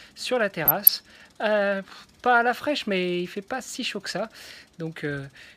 sur la terrasse euh, pas à la fraîche, mais il fait pas si chaud que ça. Donc euh,